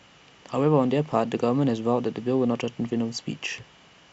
however on their part the government has vowed that the bill will not threaten freedom of speech